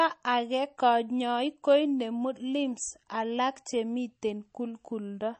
agee kanyaik koinemuu lymphs alaak chemitee kulkuldo